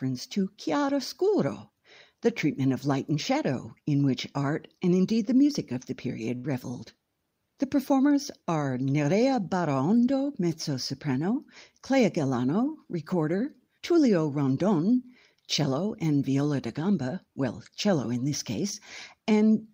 reference to chiaroscuro, the treatment of light and shadow, in which art and indeed the music of the period reveled. The performers are Nerea Berraondo, mezzo soprano, Clea Galhano, recorder, Tulio Rondon, cello and viola da gamba, well, cello in this case, and